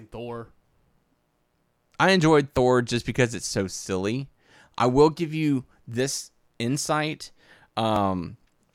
Thor. I enjoyed Thor just because it's so silly. I will give you this insight um,